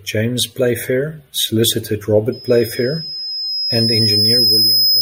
James Playfair, solicitor Robert Playfair and engineer William